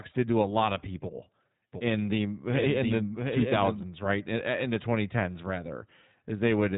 did to a lot of people in the in the 2000s, right? In, in the 2010s rather. Is they would